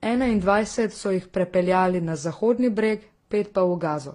Enaindvajset so jih prepeljali na Zahodni breg, pet pa v Gazo.